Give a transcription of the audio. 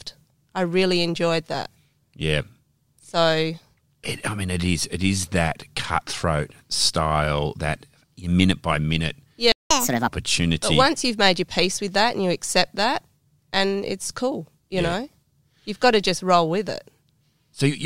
I really enjoyed that. Yeah. So it, I mean, it is it is that cutthroat style, that minute by minute yeah. sort of opportunity. But once you've made your peace with that and you accept that, and it's cool, you yeah. know, you've got to just roll with it. So you,